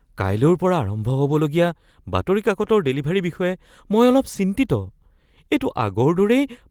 কাইলৈৰ পৰা আৰম্ভ হ'ব লগীয়া বাতৰি কাকতৰ ডেলিভাৰীৰ বিষয়ে মই অলপ চিন্তিত। এইটো আগৰ দৰেই